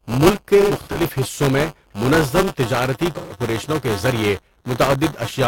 ملک کے مختلف حصوں میں منظم تجارتی کارپوریشنوں کے ذریعہ متعدد اشیا